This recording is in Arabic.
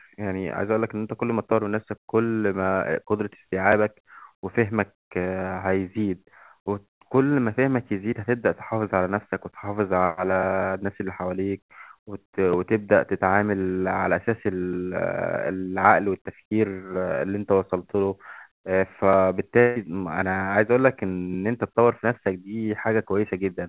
يعني عايز اقول لك ان انت كل ما تطور من نفسك كل ما قدرة استيعابك وفهمك آه، هيزيد وكل ما فهمك يزيد هتبدأ تحافظ على نفسك وتحافظ على الناس اللي حواليك وت... وتبدأ تتعامل على أساس ال- آه، العقل والتفكير آه، اللي انت وصلت له آه، فبالتالي انا عايز اقول لك ان انت تطور في نفسك دي حاجة كويسة جدا